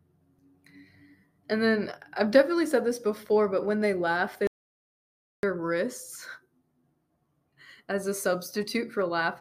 and then i've definitely said this before but when they laugh they their wrists as a substitute for laughing